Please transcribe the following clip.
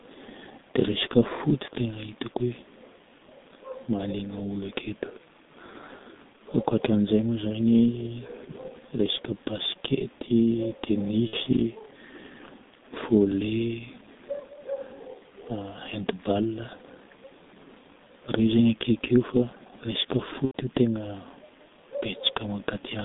dia resaka foty tegna hitako heo mahaliagna olo aketo. Ankoatran'izay moa zagny, resaka baskety, tennis, volley, hand ball, ireo zagny akaiky eo fa resaka foty io tegna betsaka mankatia